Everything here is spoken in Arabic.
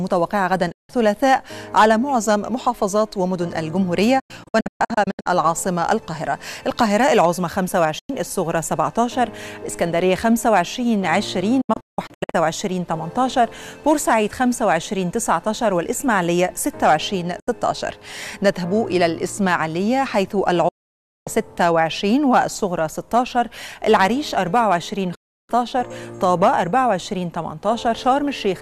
المتوقعة غدا الثلاثاء على معظم محافظات ومدن الجمهورية ونبدأها من العاصمة القاهرة القاهرة العظمى 25 الصغرى 17 الإسكندرية 25 20 مطروح 23 18 بورسعيد 25 19 والإسماعيلية 26 16 نذهب إلى الإسماعيلية حيث العظمى 26 والصغرى 16 العريش 24 15 طابة 24 20 18 شرم الشيخ